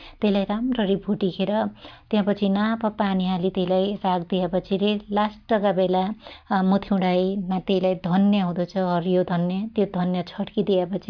त्यइलाई राम्री भुटीखेर त्यापछी नाप पानी हालि त्यइलाई राख्दीयापछि रे लास्टका बेला अमुथीउणाइ त्यइलाई धन्या हुदो छ हरीयो धन्या त्यो धन्या छण्कीदियापछि